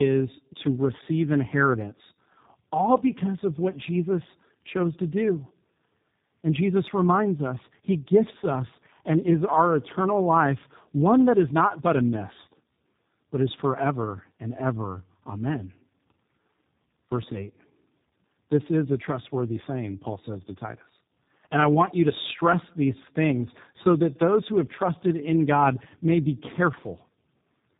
is to receive inheritance all because of what jesus chose to do. And Jesus reminds us, He gifts us and is our eternal life, one that is not but a mist, but is forever and ever. Amen. Verse 8 This is a trustworthy saying, Paul says to Titus. And I want you to stress these things so that those who have trusted in God may be careful